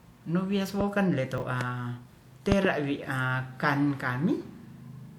wong wias wokan le to a terawi a kan kamiore